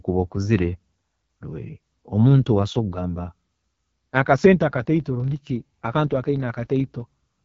okuba okuzire niwe omuntu owaakusobola kugamab naakasente akataito rundi ki akant akaine akataito,